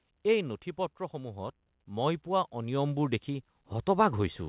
এই নথিপত্ৰসমূহত মই পোৱা অনিয়মবোৰ দেখি হতবাক হৈছোঁ।